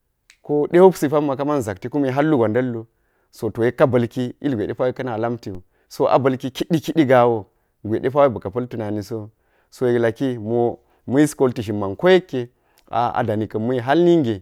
ko ɗe wiyesi pamma kama zatti kuma hallugwa nalal wu so yekka ba̱lki ilgwe depo wo ka̱na lamtiwu so a ba̱lki kiɗi, kii gaawo gwe depawo ba̱ka̱ pa̱l tunani sowu so yeklaki mo ma̱ yis kolti chin man koyekke a'adani ka̱n ma̱yi hal ninge